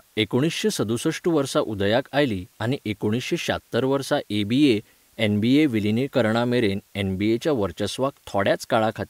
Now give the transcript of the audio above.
एकुणीशें सदुसश्ट वर्सा उदयाक आयली आनी एकुणीशें श्यात्तर वर्सा एबीए, एनबीए विलीनीकरणा मेरेन एनबीएच्या वर्चस्वाक थोड्याच काळाखातीर